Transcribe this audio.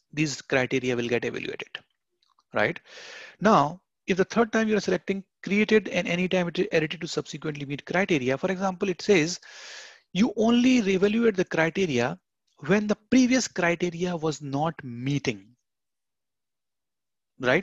these criteria will get evaluated, right? Now, if the third time you're selecting created and any time it is edited to subsequently meet criteria, for example, it says you only reevaluate the criteria when the previous criteria was not meeting, right?